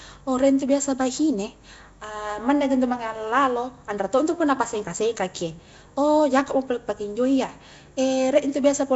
oh rie ntu biasa bahine amandangi itu mae allalo, anre to ntu punna pasengka-sengkaki e, oh jakomo pole pakunjoi iya, rie ntu biasapole